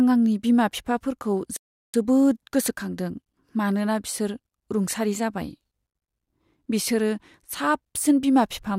आंनि बिमा बिफाफोरखौ जोबोद गोसोखांदों मानोना बिसोर रुंसारि जाबाय। बिसोरो साबसिन बिमा बिफामोन